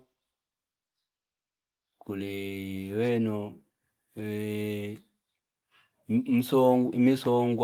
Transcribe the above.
Kuliiii wenu. Kuliii mso- misongwa.